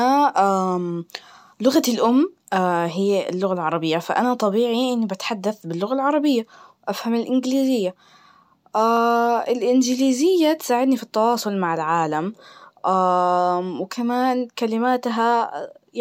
أنا لغتي الأم هي اللغة العربية, فأنا طبيعي إني بتحدث باللغة العربية, أفهم الإنجليزية, الإنجليزية تساعدني في التواصل مع العالم, وكمان كلماتها